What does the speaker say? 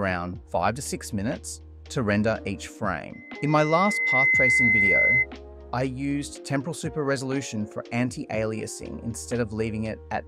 around 5 to 6 minutes to render each frame. In my last path tracing video, I used temporal super resolution for anti-aliasing instead of leaving it at